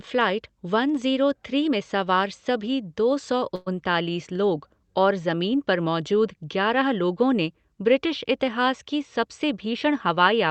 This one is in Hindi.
फ़्लाइट वन ज़ीरो थ्री में सवार सभीदो सौ उनतालीस लोग और ज़मीन पर मौजूद ग्यारह लोगों ने ब्रिटिश इतिहास की सबसे भीषण हवाई